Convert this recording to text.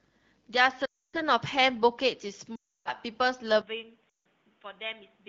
their selection of hand bouquets is small but people's loving for them is